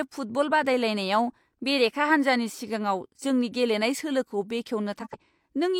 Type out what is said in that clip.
football बादायलायनायाव बेरेखा हान्जानि सिगाङाव जोंनि गेलेनाय सोलोखौ बेखेवनो नों